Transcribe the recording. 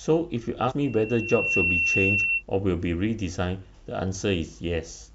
so if you ask me whether jobs will be changed or will be redesigned the answer is yes